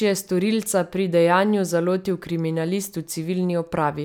je storilca pri dejanju zalotil kriminalist v civilni opravi.